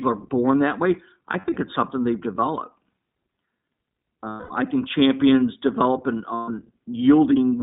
are born that way. I think it's something they've developed. I think champions develop an unyielding